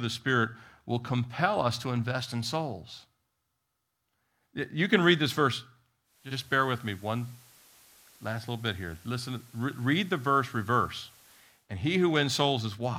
of the Spirit will compel us to invest in souls. You can read this verse. Just bear with me one Last little bit here. Listen, read the verse reverse. And he who wins souls is